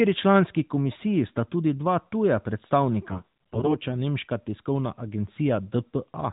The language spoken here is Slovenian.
štiričlanski komisiji sta tudi dva tuja predstavnika, poroča nemška tiskovna agencija dpa.